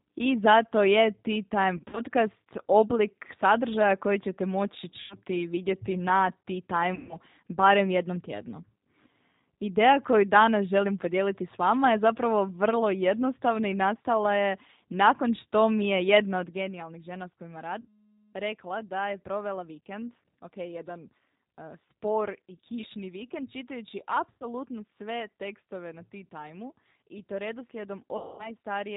I zato je Tea Time podcast oblik sadržaja koji ćete moći čuti i vidjeti na Tea Time-u barem jednom tjedno. Ideja koju danas želim podijeliti s vama je zapravo vrlo jednostavna i nastala je nakon što mi je jedna od genijalnih žena s kojima radim rekla da je provela vikend, ok, jedan e, spor i kišni vikend, čitajući apsolutno sve tekstove na Tea time i to redoslijedom od najstarijeg